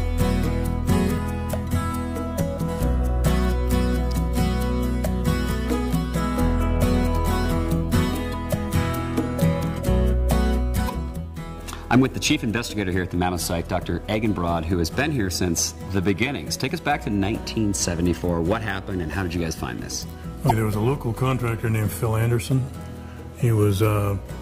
I'm with the chief investigator here at the Mammoth Site, Dr. Agenbroad, who has been here since the beginnings. Take us back to 1974. What happened and how did you guys find this? there was a local contractor named Phil Anderson. He was uh,